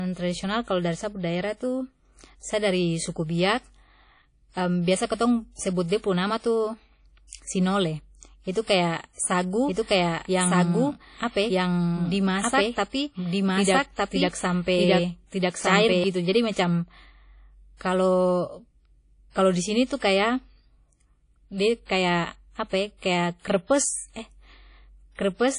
tradisional kalo dari sa pu daerah tu, sa dari suku biak biasa kitong sebut de pu nama tu sinole, itu kaya sagu yang dimasak tapi tidak tidak sampe cair begitu jadi macam kalo, kalo disini tu kaya de kaya, de kaya krepes eh, krepes